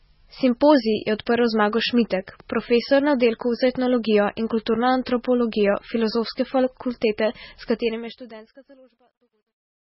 Simpozij je odprl Zmago Šmitek, profesor na oddelku za etnologijo in kulturno antropologijo filozofske fakultete, s katerim je Študentska založba dogodek tudi